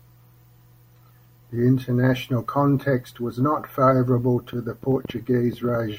The international context was not favourable to the Portuguese